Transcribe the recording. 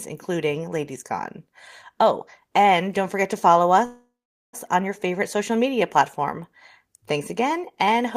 including LadiesCon. Oh, and don't forget to follow us on your favorite social media platform. Thanks again, and